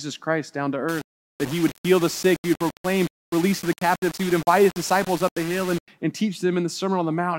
Christ, down to earth, that he would heal the sick, he would proclaim release to the captives, he would invite his disciples up the hill and, and teach them in the Sermon on the Mount